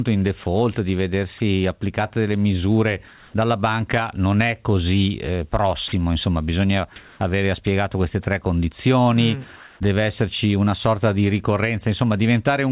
in default, di vedersi applicate delle misure dalla banca non è così eh, prossimo, insomma bisogna avere spiegato queste tre condizioni, mm. deve esserci una sorta di ricorrenza, insomma diventare un